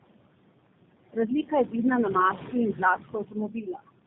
Razlika je vidna na maski in zadku avtomobila.